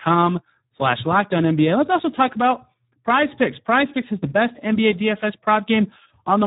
slash lockdown NBA. Let's also talk about prize picks. Prize picks has the best NBA DFS prop game on the